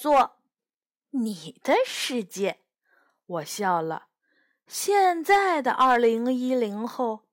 做。你的世界，我笑了。现在的二零一零后，